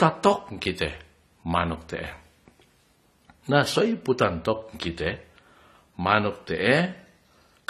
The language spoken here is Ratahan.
putaktok kite manuk te'e nasoi putan tok kite manuj te'e